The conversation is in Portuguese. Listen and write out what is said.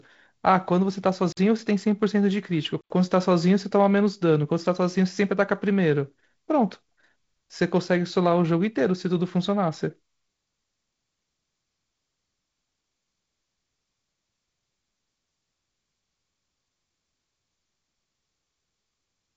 Ah, quando você tá sozinho, você tem 100% de crítica. Quando você tá sozinho, você toma menos dano. Quando você tá sozinho, você sempre ataca primeiro. Pronto. Você consegue solar o jogo inteiro se tudo funcionasse.